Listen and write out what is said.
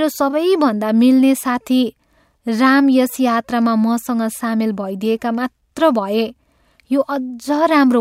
सबैभन्दा मिल्ने साथी राम यस यात्रामा मसँग सामेल भइदिएका मात्र भए यो अझ राम्रो